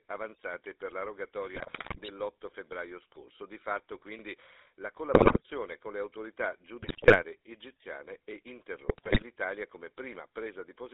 avanzate per la rogatoria dell'8 febbraio febbraio scorso. Di fatto quindi la collaborazione con le autorità giudiziarie egiziane è interrotta e l'Italia come prima presa di